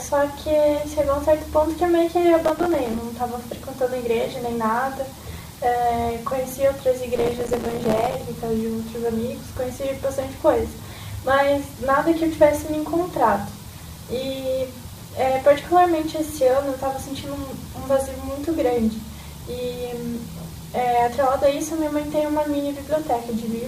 só que chegou um certo ponto que eu meio que abandonei, não estava frequentando a igreja nem nada. É, conheci outras igrejas evangélicas de outros amigos, conheci bastante coisa, mas nada que eu tivesse me encontrado. E é, particularmente esse ano, eu estava sentindo um, um, vazio muito grande. E é, atrelado a isso, minha mãe tem uma mini biblioteca de